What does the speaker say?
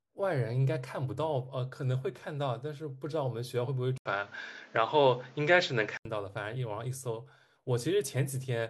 外人应该看不到，呃，可能会看到，但是不知道我们学校会不会传，然后应该是能看到的，反正一网上一搜，我其实前几天，